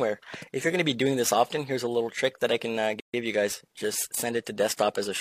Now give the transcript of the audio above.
anywhere. If you're going to be doing this often, here's a little trick that I can uh, give you guys. Just send it to desktop as a